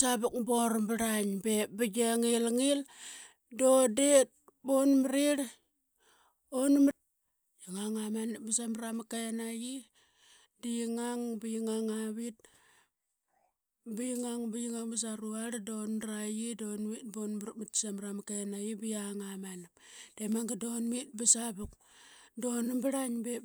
savet ba ura barlaing ba ip bigia i ngilngil dun det ba un mrir. Qi ngang amanap ba samra ma kenai da qi ngang ba qi ngang avit ba qi ngang, ba ngang ba sanuarl da un dra qi dun mit ba un brap matki samra ma kenaqi ba qiang amanap. Dep magat dun mit ba savuk duna brlaing bep